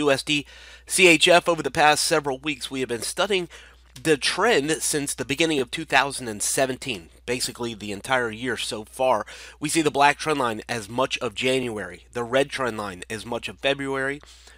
USD CHF. Over the past several weeks, we have been studying the trend since the beginning of 2017, basically the entire year so far, we see the black trend line as much of January, the red trend line as much of February,